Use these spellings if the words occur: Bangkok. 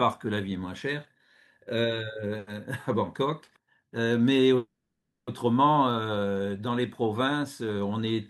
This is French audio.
part que la vie est moins chère euh, à Bangkok. Euh, mais autrement, euh, dans les provinces, euh, on est